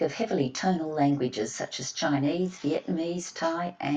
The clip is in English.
of heavily tonal languages such as Chinese, Vietnamese, Thai, and